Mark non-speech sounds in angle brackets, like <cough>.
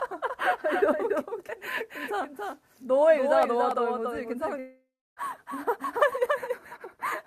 <laughs> 아니, 너무 웃긴데? 괜찮아. 너의 의자가 넘어갔다는 거지? 괜찮은